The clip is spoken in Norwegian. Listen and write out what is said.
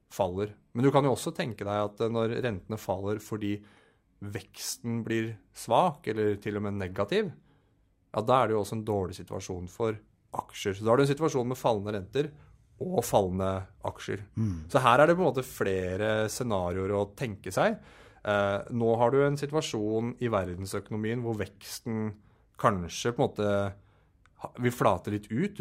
faller. Men du kan jo også tenke deg at eh, når rentene faller fordi veksten blir svak, eller til og med negativ, ja, da er det jo også en dårlig situasjon for aksjer. Så da har du en situasjon med fallende renter og fallende aksjer. Mm. Så her er det på en måte flere scenarioer å tenke seg. Eh, nå har du en situasjon i verdensøkonomien hvor veksten kanskje på en måte vil flate litt ut. Du